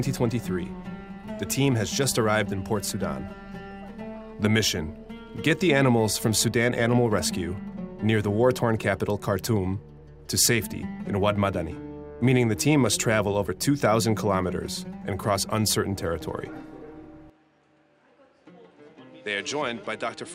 2023. The team has just arrived in Port Sudan. The mission get the animals from Sudan Animal Rescue, near the war torn capital Khartoum, to safety in Wad Madani, meaning the team must travel over 2,000 kilometers and cross uncertain territory. They are joined by Dr.